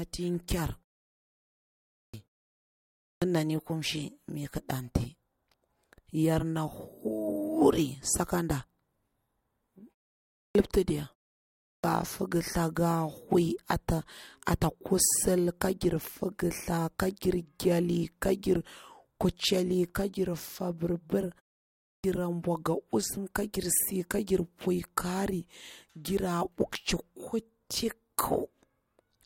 ti kyer kai ngini ana ni kumshi mi'k ɗatiy, yarna hurri sakanɗa lipti diya, nga figilta ga hwui ata ata kusul ka gir figilta ka gir gyeli, ke ngir kucheli, ka ngir fa birbir, ngir ra bwa nga ntsum, ka ngir si ka ngir pwi kari gira bukchi kutiku